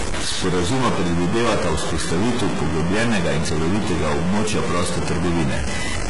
Sporazuma predvidevata vzpostavitev poglobljenega in celovitega območja proste trgovine.